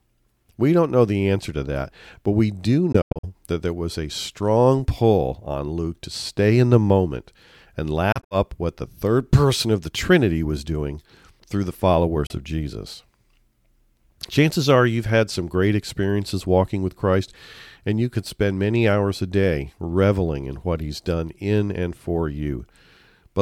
We don't know the answer to that, but we do know that there was a strong pull on Luke to stay in the moment and lap up what the third person of the Trinity was doing through the followers of Jesus. Chances are you've had some great experiences walking with Christ, and you could spend many hours a day reveling in what he's done in and for you. But